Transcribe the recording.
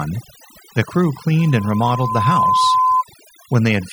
the crew cleaned and remodeled the house. When they had